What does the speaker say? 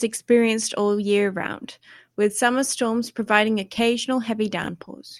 experienced all year round, with summer storms providing occasional heavy downpours.